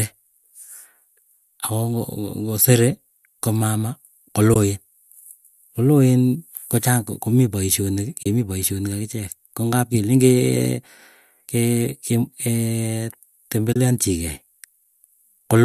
Ako ngo ngosere komama koloen, koloen kochang komii poisyonik kemii poisyonik akichichek. Ko ngap kelen kee kee keeetemveleanchii gei. Ko